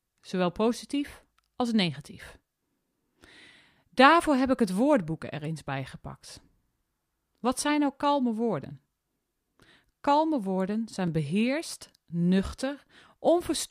zowel positief als negatief. Daarvoor heb ik het woordenboek er eens bij gepakt. Wat zijn nou kalme woorden? Kalme woorden zijn beheerst, nuchter,